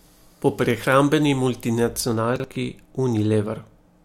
Po prehrambeni multinacionalki Unilever.